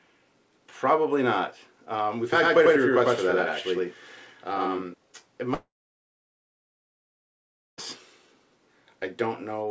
Probably not. Um, we've had quite a few requests for that, actually. Um, it might just... I don't know